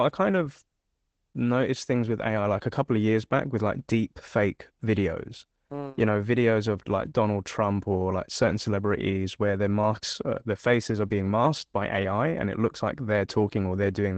I kind of noticed things with AI like a couple of years back with like deep fake videos. Mm. You know, videos of like Donald Trump or like certain celebrities where their masks, uh, their faces are being masked by AI, and it looks like they're talking or they're doing